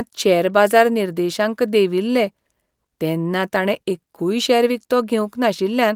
share बाजार निर्देशांक देंविल्ले तेन्ना ताणें एक्कूय शेअर विकतो घेवंक नाशिल्ल्यान